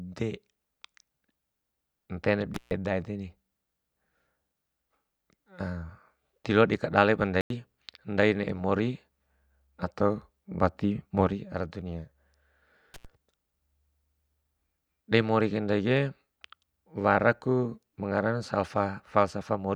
made ntenep eda eden ti loa di kadale ba ndai, ndai ne'e mori ato wati mori ara dunia. Be mori kai ndaike wara ku ngarana salfa falsafa mori